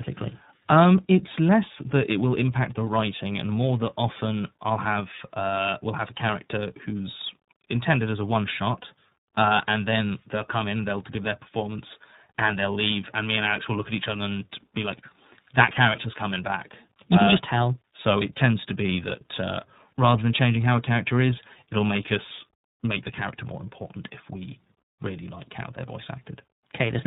Um, it's less that it will impact the writing, and more that often I'll have uh, will have a character who's intended as a one shot, uh, and then they'll come in, they'll give their performance, and they'll leave, and me and Alex will look at each other and be like, "That character's coming back." You can uh, just tell. So it tends to be that uh, rather than changing how a character is, it'll make us make the character more important if we really like how they're voice acted. Okay, this